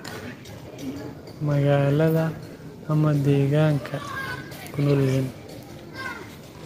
magaalada ama deegaanka.